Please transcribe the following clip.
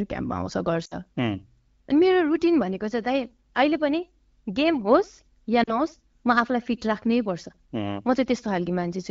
क्याम्पमा आउँछ गर्छ मेरो रुटिन भनेको चाहिँ दाइ अहिले पनि गेम होस् या नहोस् म आफूलाई फिट राख्नै पर्छ म चाहिँ त्यस्तो खालको मान्छे छु